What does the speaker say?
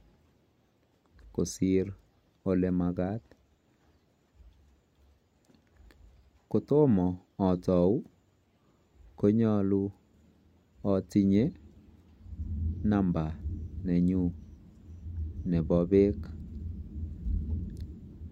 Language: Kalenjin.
kosiir olemagaat, kotomo otou konyolu otinye number nenyun nebo peek, cs}